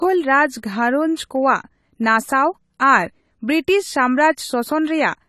ᱨᱟᱡᱽ ᱜᱷᱟᱨᱚᱸᱡ ᱠᱚᱣᱟᱜ ᱱᱟᱥᱟᱣ ᱟᱨ ᱵᱨᱤᱴᱤᱥ ᱥᱟᱢᱨᱟᱡᱽ ᱥᱚᱥᱚᱱ ᱨᱮᱭᱟᱜ